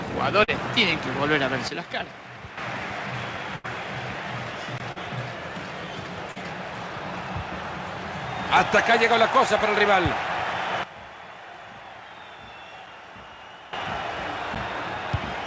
jugadores tienen que volver a verse las caras. Hasta acá llegó la cosa para el rival.